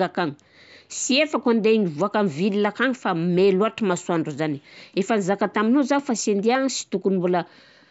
hinga akany. Sy efako ande gnivoaka amy ville akagny fa may loatra i masoandro zany. efa nizaka taminào zaho fa sy andiagny sy tôkony mbola